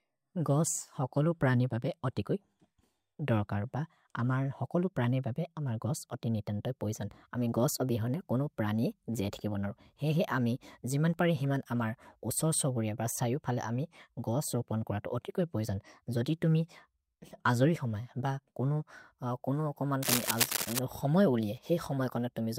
गोस् हकलु प्रनि बबे अतिकोइ दरकर् ब। अमर् हकलु प्रनि बबे अमर् गोस् अति नितन् तोहि पोइजन्। अमि गोस् अदिहने कोनु प्रनि जे इतिके बनरो। हे हे अमि जिमन् परे जिमन् अमर् उसोर् सोगुरिअ ब सयु फले अमि गोस् रोपन् कोरतु। अतिकोइ पोइजन्। जोदि तुमि अजोरि होमए ब कोनु कोमन् तुमि होमए उलिए। हेइ होमए कोन तुमि